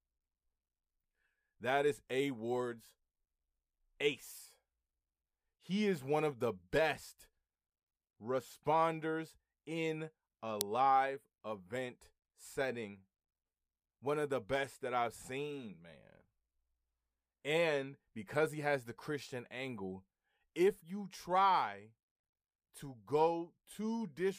That is A Ward's ace. He is one of the best responders in a live event setting. One of the best that I've seen, man. And because he has the Christian angle, if you try to go too